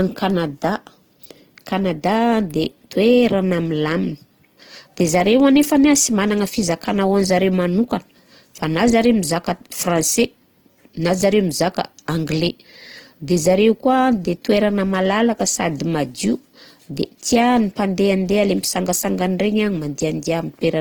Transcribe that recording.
Agny Kanada, Kanada de toerana milamina. De zareo anefany a sy managna fizakagna ho anzareo manokana, fa na zareo mizaka français na zareo mizaka anglais. De zareo koà toeragna malalaka sady madio. De tian'ny mpandehandeha lehy mpisangasangagna regny mandiàndià ami